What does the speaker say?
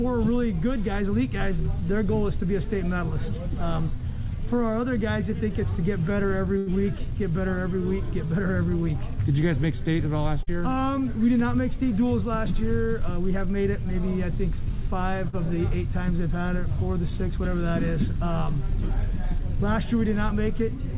four really good guys, elite guys, their goal is to be a state medalist. Um, for our other guys, I think it's to get better every week, get better every week, get better every week. Did you guys make state at all last year? Um, we did not make state duels last year. Uh, we have made it maybe, I think, five of the eight times they've had it, four of the six, whatever that is. Um, last year we did not make it.